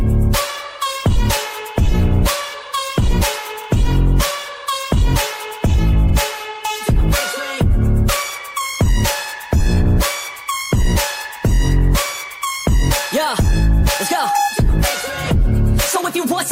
Let's go. So if you want